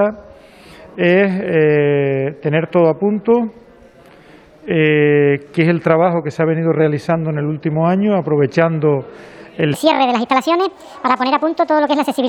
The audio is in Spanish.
es eh, tener todo a punto, eh, que es el trabajo que se ha venido realizando en el último año, aprovechando el cierre de las instalaciones para poner a punto todo lo que es la